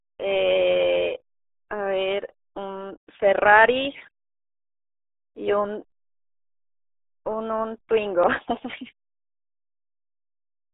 eh, a ver, un Ferrari y un, un, un Twingo.